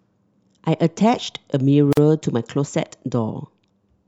I attached a mirror to my closet door